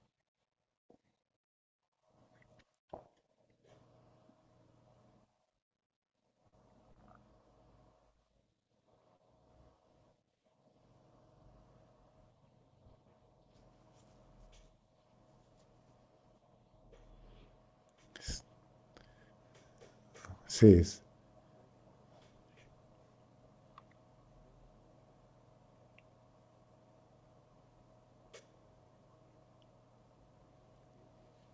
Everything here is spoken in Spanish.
Sí, s-